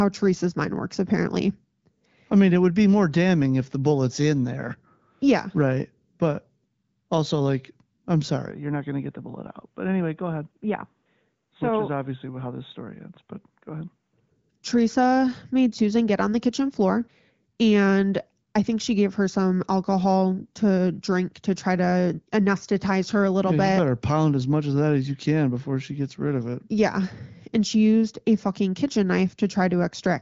how Teresa's mind works, apparently. I mean, it would be more damning if the bullet's in there. Yeah. Right. But also, like, I'm sorry, you're not going to get the bullet out. But anyway, go ahead. Yeah. So, which is obviously how this story ends, but go ahead. Teresa made Susan get on the kitchen floor and I think she gave her some alcohol to drink to try to anesthetize her a little yeah, bit. You better pound as much of that as you can before she gets rid of it. Yeah. And she used a fucking kitchen knife to try to extract